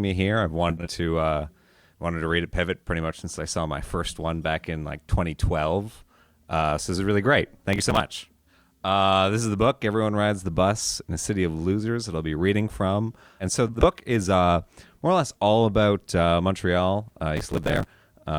me here. I've wanted to uh, wanted to read a pivot pretty much since I saw my first one back in like 2012. Uh, so this is really great. Thank you so much. Uh, this is the book Everyone Rides the Bus in a City of Losers that I'll be reading from. And so the book is uh, more or less all about uh, Montreal. Uh, I used to live there